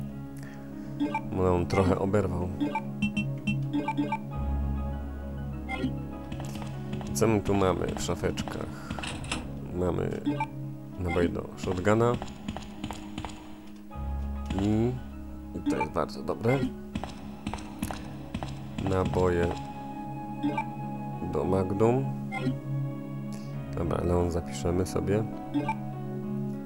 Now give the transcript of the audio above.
Bo trochę oberwał. Co my tu mamy w szafeczkach? Mamy nabój do shotguna. I, I to jest bardzo dobre. Naboje do Magnum. Dobra, ale on zapiszemy sobie.